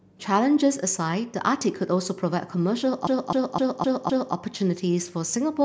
challenges aside the Arctic could also provide commercial opportunities for Singapore